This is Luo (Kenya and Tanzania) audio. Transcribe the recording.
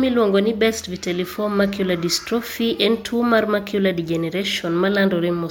miluongo ni Best vitelliform macular dystrophy (BVMD) en tuwo mar macular degeneration ma landore mos